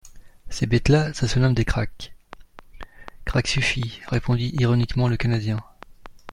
Ces bêtes-là, ça se nomme des krak … —Craque suffit, répondit ironiquement le Canadien.